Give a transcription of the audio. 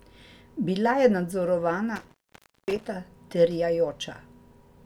Bila je nadzorovana, zapeta, terjajoča.